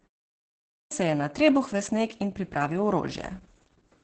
se je na trebuh v sneg in pripravil orožje.